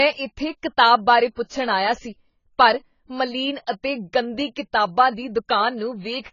ਇੱਥੇ ਕਿਤਾਬ ਬਾਰੇ ਪੁੱਛਣ ਆਇਆ ਸੀ ਪਰ ਮਲੀਨ ਅਤੇ ਗੰਦੀ ਕਿਤਾਬਾਂ ਦੀ ਦੁਕਾਨ ਨੂੰ ਵੇਖ